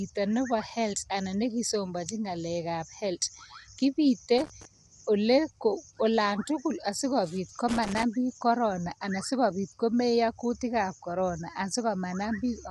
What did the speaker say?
chito nebo health anan nikisomanichi ngalek ab health kipite olatugul asikopit komandandit corona anan sikopit komeyaa kutik asikopit manampik